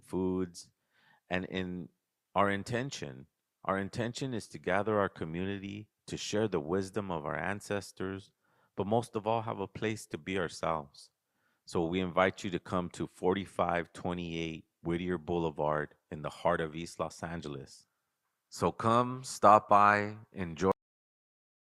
foods, and in our intention. Our intention is to gather our community to share the wisdom of our ancestors, but most of all, have a place to be ourselves. So we invite you to come to 4528 Whittier Boulevard in the heart of East Los Angeles. So come, stop by, enjoy